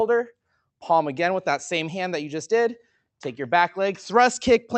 shoulder, palm again with that same hand that you just did. Take your back leg, thrust kick,